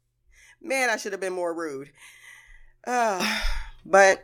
Man, I should have been more rude. Uh, but